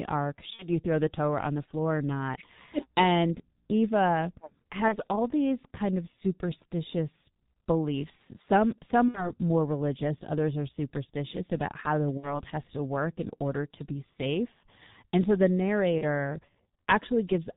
ark? Should you throw the Torah on the floor or not? and Eva has all these kind of superstitious beliefs. Some some more religious, others are superstitious about how the world has to work in order to be safe. And so the narrator actually gives